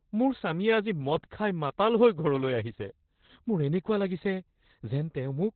মোৰ স্বামীয়ে আজি মদ খাই মাতাল হৈ ঘৰলৈ আহিছে। মোৰ এনেকুৱা লাগিছে যেন তেওঁ মোক